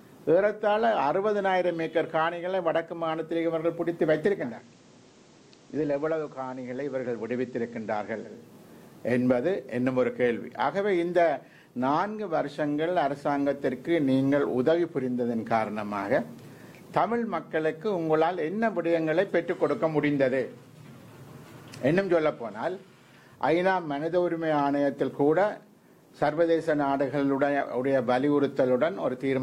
ஏறத்தாழ அறுபதனாயிரம் ஏக்கர் காணிகளை வடக்கு மாநிலத்தில் இவர்கள் பிடித்து வைத்திருக்கின்றார்கள் இதில் எவ்வளவு காணிகளை இவர்கள் விடுவித்திருக்கின்றார்கள் என்பது இன்னும் ஒரு கேள்வி ஆகவே இந்த நான்கு வருஷங்கள் அரசாங்கத்திற்கு நீங்கள் உதவி புரிந்ததன் காரணமாக தமிழ் மக்களுக்கு உங்களால் என்ன விடயங்களை பெற்றுக் கொடுக்க முடிந்தது இன்னும் சொல்லப்போனால் ஐநா மனித உரிமை ஆணையத்தில் கூட சர்வதேச நாடுகளுடைய உடைய வலியுறுத்தலுடன் ஒரு